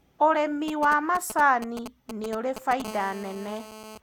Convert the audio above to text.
ũrĩmi wa macanĩ nĩuri baida nene